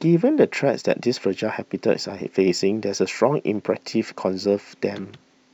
given the threats that these fragile habitats are facing there is a strong imperative conserve them